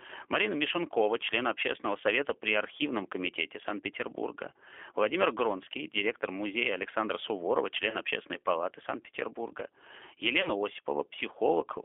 Марина Мишенкова, член общественного совета при архивном комитете Санкт-Петербурга, Владимир Гронский, директор музея Александра Суворова, член общественной палаты Санкт-Петербурга, Елена Осипова, психолог,